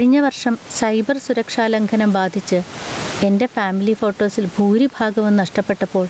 കഴിഞ്ഞ വർഷം സൈബർ സുരക്ഷാലംഘനം ബാധിച്ച് എന്‍റെ ഫാമിലി ഫോട്ടോസിൽ ഭൂരിഭാഗവും നഷ്ടപ്പെട്ടപ്പോൾ